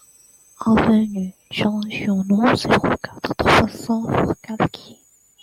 Avenue Jean Giono, zéro quatre, trois cents Forcalquier